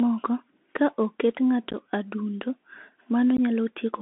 moko, ka oket ng'ato adundo, mano nyalo tieko